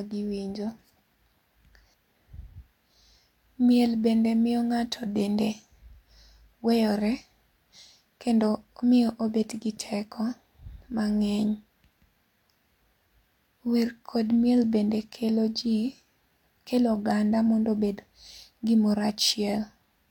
giwinjo Miel bende miyo ng'ato dende weyore kendo omiye obet gi teko mang'eny Wer kod miel bende kelo jii, kelo oganda mondo obed gimoro achiel